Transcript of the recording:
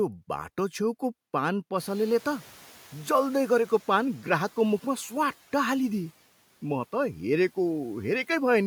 बाटो छेउको पान पसलेले त जल्दैगरेको पान ग्राहकको मुखमा स्वाट्ट हालिदिए। म त हेरेको हेरेकै भएँ